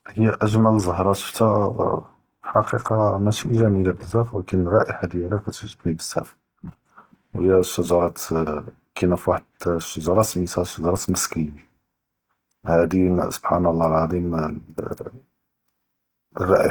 היא אגמל זהרה שפתה אלח’קיקה מישי ג’מילה בזאף, ואלא ריח’תה דיאלה כתג’עבני בזאף, היא שג’רה אה כאינה פ וחד אלשג’רה ס’מיתה שג’רה מסק אלליל, האדא סובח’אן אללה אלע’זים, אלריח’תה